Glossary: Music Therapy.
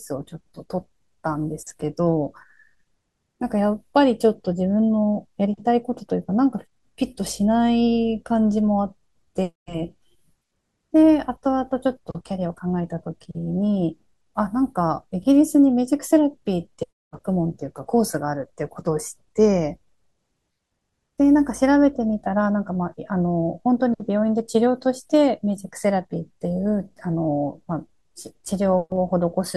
スをちょっと取ったんですけどなんかやっぱりちょっと自分のやりたいことというかなんかピットしない感じもあってで後々ちょっとキャリアを考えた時にあなんかイギリスにミュージックセラピーって学問っていうかコースがあるっていうことを知ってで、なんか調べてみたら、なんかまあ、あの、本当に病院で治療として、ミュージックセラピーっていう、あの、まあ、ち治療を施す